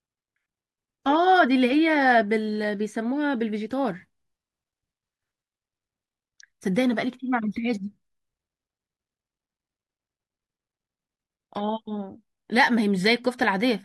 اه دي اللي هي بال... بيسموها بالفيجيتار تصدقني انا بقالي كتير ما عملتهاش دي اه لا ما هي مش زي الكفته العاديه